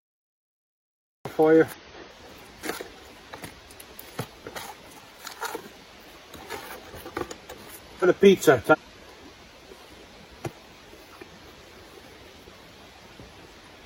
Let for you. the pizza, tell